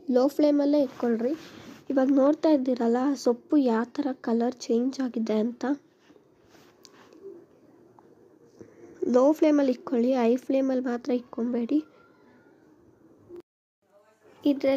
low ಫ್ಲೇಮಲ್ಲೇ ಇಟ್ಕೊಳ್ರಿ ಇವಾಗ ನೋಡ್ತಾ ಇದ್ದೀರಲ್ಲ ಸೊಪ್ಪು ಯಾವ ಥರ ಕಲರ್ ಚೇಂಜ್ ಆಗಿದೆ ಅಂತ ಲೋ ಫ್ಲೇಮಲ್ಲಿ ಇಕ್ಕೊಳ್ಳಿ ಐ ಫ್ಲೇಮಲ್ಲಿ ಮಾತ್ರ ಇಟ್ಕೊಬೇಡಿ ಇದರಲ್ಲಿ